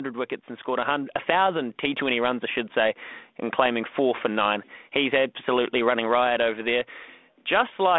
hundred wickets and scored a thousand T20 runs, I should say, and claiming four for nine. He's absolutely running riot over there, just like